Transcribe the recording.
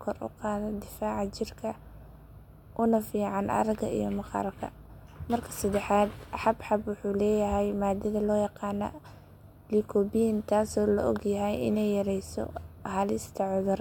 kor u qaada difaaca jirka una fiican aragga iyo maqaarka. Marka saddexaad xabxabxab wuxuu leeyahay maadada loo yaqaan liikobiin taasoo la ogyahay iney yareyso halista cudurrada